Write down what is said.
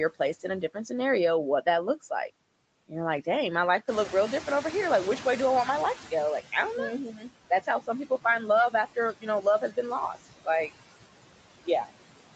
you're placed in a different scenario what that looks like. And you're like, dang, my life could look real different over here. Like, which way do I want my life to go? Like, I don't know. Mm-hmm. That's how some people find love after, you know, love has been lost. Like, yeah.